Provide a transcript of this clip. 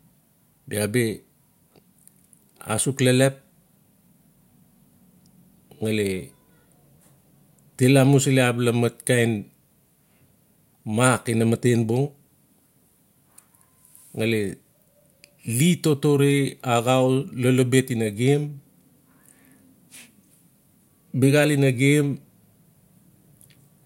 Bia bi asuk leplep ngali til amusili abala matkain mak ina matenbung ngali li totore axau lolobet ina gem. biaxal ina